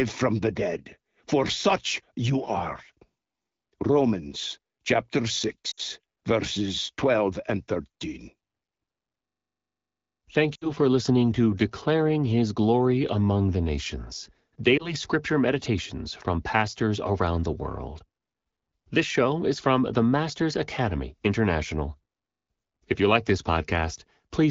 from the dead, for such you are. Romans chapter 6, verses 12 and 13. Thank for listening to Declaring His Glory Among the Nations, daily scripture meditations from pastors around the world. This show is from the Masters Academy International. If you like this podcast, please